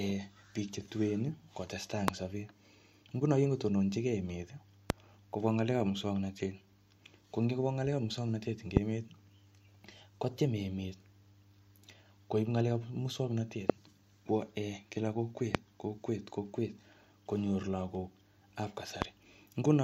um biik che tuen kotestai eng sapet. Nguno kingotononchikei emet, kibwaa ng'alekap muswaganatet. Ko ngikobwa ng'alekap muswakantet eng emet, kotiem emet koip ng'alekap muswagnatet kobwa um kila kokwet, kokwet kokwet. Konyor lagokap kasari.